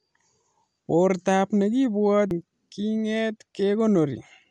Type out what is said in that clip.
Bortab nekibwotchin kinget kekonori